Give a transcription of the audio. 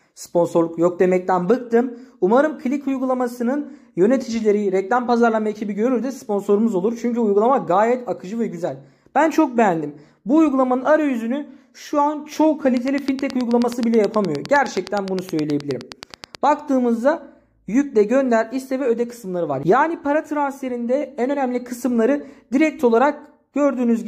Sponsorluk yok demekten bıktım. Umarım Klik uygulamasının yöneticileri, reklam pazarlama ekibi görür de sponsorumuz olur. Çünkü uygulama gayet akıcı ve güzel. Ben çok beğendim. Bu uygulamanın arayüzünü şu an çoğu kaliteli fintech uygulaması bile yapamıyor. Gerçekten bunu söyleyebilirim. Baktığımızda yükle, gönder, iste ve öde kısımları var. Yani para transferinde en önemli kısımları direkt olarak gördüğünüz